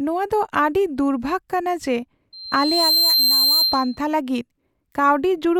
ᱱᱚᱶᱟ ᱫᱚ ᱟᱹᱰᱤ ᱫᱩᱨᱵᱷᱟᱹᱜ ᱠᱟᱱᱟ ᱡᱮ, ᱟᱞᱮ ᱟᱞᱮᱭᱟᱜ ᱱᱟᱶᱟ ᱯᱟᱱᱛᱷᱟ ᱞᱟᱹᱜᱤᱫ ᱠᱟᱹᱣᱰᱤ ᱡᱩᱲᱩ